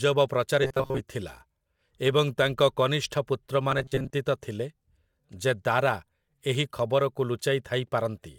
ଗୁଜବ ପ୍ରଚାରିତ ହୋଇଥିଲା ଏବଂ ତାଙ୍କ କନିଷ୍ଠ ପୁତ୍ରମାନେ ଚିନ୍ତିତ ଥିଲେ ଯେ ଦାରା ଏହି ଖବରକୁ ଲୁଚାଇ ଥାଇପାରନ୍ତି ।